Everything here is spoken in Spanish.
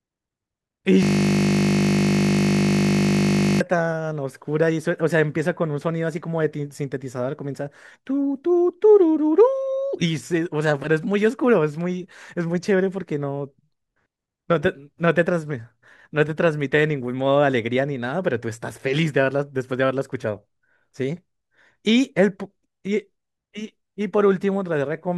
Y tan oscura y eso, o sea, empieza con un sonido así como de ti- sintetizador, comienza tu tu turururú, y se- o sea, pero es muy oscuro, es muy es muy chévere porque no No te, no te transmi- no te transmite de ningún modo alegría ni nada, pero tú estás feliz de haberla, después de haberla escuchado. ¿Sí? Y, el, pu- y, y, y por último, te